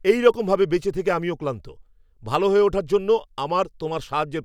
এরকম ভাবে বেঁচে থেকে আমি ক্লান্ত! ভালো হয়ে ওঠার জন্য আমার তোমার সাহায্যের